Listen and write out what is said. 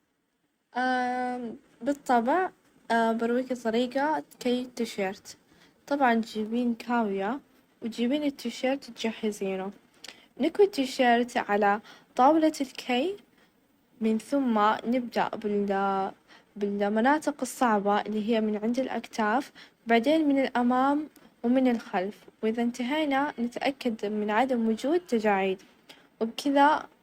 أكيد كيف أحظر القهوة، أول شي تحتاجين مكوناتها قهوة مطحونة ، وماء ،وسكر ،وحليب إختياري ، أول شي نغلي الموية اذا انغلت الموية نظيف لها ملعقة من القهوة ،بعدين نحط لها سكر ،وحليب إختيارى، وبكذا